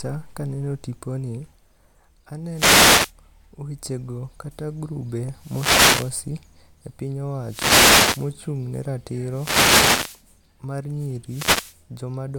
kaneno tiponi, aneno wechego kata grube moselosi e piny owacho mochung' ne ratiro mar nyiri, joma